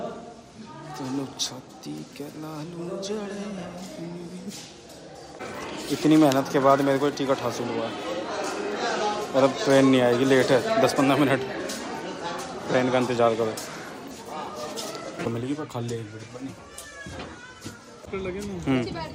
इतनी मेहनत के बाद मेरे को टिकट हासिल हुआ है अब ट्रेन नहीं आएगी लेट है दस पंद्रह मिनट ट्रेन का इंतज़ार करो तो मिल गई पर खाली लगे ना हम्म।